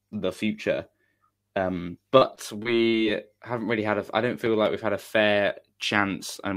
the future. Um, but we haven't really had a. I don't feel like we've had a fair chance, and